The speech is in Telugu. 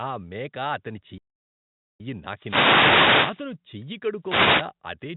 ఆ మేక అతని చెయ్యి నాకింది, అతను చెయ్యి కడుక్కోకుండా అదే